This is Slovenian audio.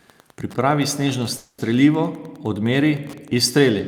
Pripravi snežno strelivo, odmeri, izstreli!